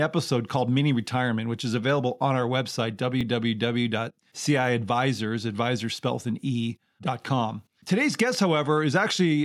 episode called Mini Retirement, which is available on our website, www.ciadvisors, advisors spelled an E, dot com. Today's guest, however, is actually